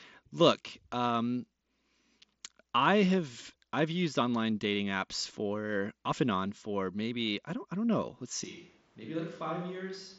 look, um, I have I've used online dating apps for off and on for maybe I don't I don't know. Let's see, maybe like five years.